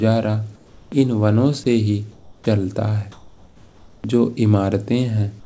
गुजारा इन वनों से ही चलता है जो इमारतें हैं